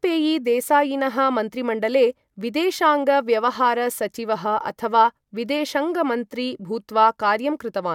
वाजपेयी देसायिनः मन्त्रिमण्डले विदेशाङ्ग व्यवहार सचिवः अथवा विदेशङ्ग मन्त्री भूत्वा कार्यं कृतवान्।